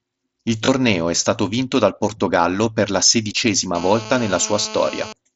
Il torneo è stato vinto dal Portogallo per la sedicesima volta nella sua storia.